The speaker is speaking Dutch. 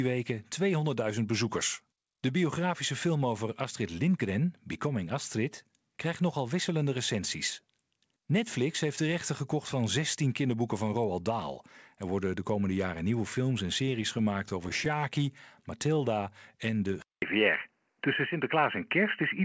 weken 200.000 bezoekers. De biografische film over Astrid Lindgren, Becoming Astrid, krijgt nogal wisselende recensies. Netflix heeft de rechten gekocht van 16 kinderboeken van Roald Dahl. Er worden de komende jaren nieuwe films en series gemaakt over Shaki, Matilda en de GVR. Tussen Sinterklaas en Kerst is iedere avond een